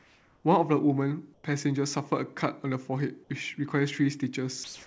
one of the woman passengers suffered a cut on her forehead which required three stitches